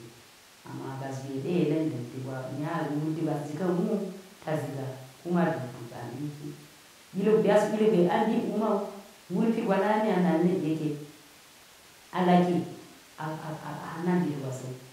ama gasgwa de yellan da̱nrigwa nya multigwas ngi ka̱n wu taziga kuma duu tuk ambiki, byasilage ambik wu mawu, wulpigwa lami anal nikye ke alaki aa hana mbit gwaso.